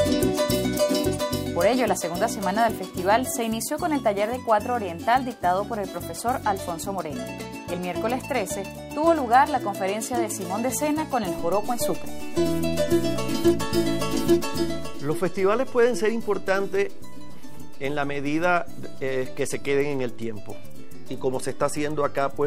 Por ello, la segunda semana del festival se inició con el taller de cuatro oriental dictado por el profesor Alfonso Moreno. El miércoles 13 tuvo lugar la conferencia de Simón de Sena con el joropo en Sucre. Los festivales pueden ser importantes en la medida eh, que se queden en el tiempo. Y como se está haciendo acá, pues